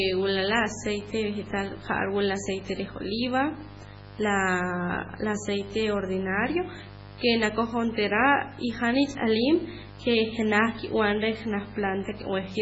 wula la aceite vegetal ja'ar wula la aceite reh oliva laa la aceite ordinario ke nakoj onteera y han nit'aliim ke jenaj kib'an reh jenaj plante ke b'eh